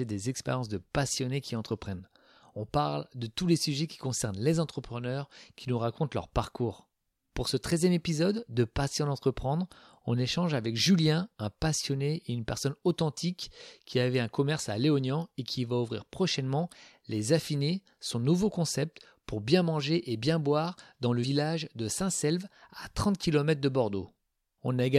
des expériences de passionnés qui entreprennent. On parle de tous les sujets qui concernent les entrepreneurs qui nous racontent leur parcours. Pour ce 13e épisode de Passion d'entreprendre, on échange avec Julien, un passionné et une personne authentique qui avait un commerce à Léognan et qui va ouvrir prochainement les Affinés, son nouveau concept pour bien manger et bien boire dans le village de Saint-Selve, à 30 km de Bordeaux. On a également